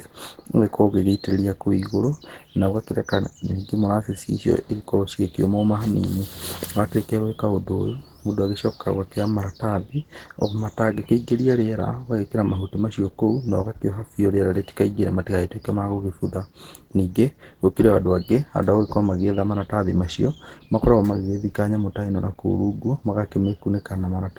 ũgagĩkorwo ũgaitĩrĩrĩa kũu igũrũ na ũkareka mollasses cigagĩkorwo cikĩũmoma hanini, warĩkia gwĩka ũndũ ũyũ, mũndũ agĩcĩcokaga gũkĩoya maratathi marĩa matangĩingĩrĩria rĩera, ũgagĩkĩra mahuti macio kũu, na ũgakĩoha biu rĩera rĩtikaingĩre matigagĩtuĩke ma kũbutha, ningĩ gũkĩrĩ andũ handũ ha gũgĩkorwo magĩgĩetha maratathi macio, makoragwo magĩthika nyamũ teyo nakũu rungu, magakĩmakunĩka na